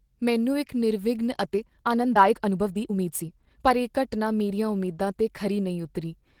ਮੈਨੂੰ ਇੱਕ ਨਿਰਵਿਘਨ ਅਤੇ ਆਨੰਦਦਾਇਕ ਅਨੁਭਵ ਦੀ ਉਮੀਦ ਸੀ, ਪਰ ਇਹ ਘਟਨਾ ਮੇਰੀਆਂ ਉਮੀਦਾਂ 'ਤੇ ਖਰੀ ਨਹੀਂ ਉਤਰੀ,